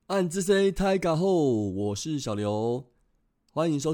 看自己太干后，我是小刘，欢迎收